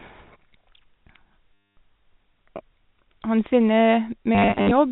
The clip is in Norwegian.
Han finne meg en jobb.